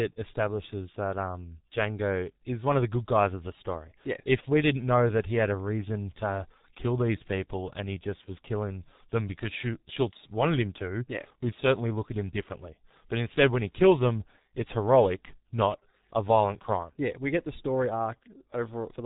it establishes that um, Django is one of the good guys of the story. Yeah. If we didn't know that he had a reason to kill these people and he just was killing them because Schultz wanted him to, yeah. we'd certainly look at him differently. But instead, when he kills them, it's heroic, not a violent crime. Yeah, we get the story arc over for